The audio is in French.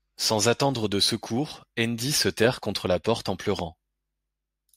Sans attendre de secours, Andy se terre contre la porte en pleurant.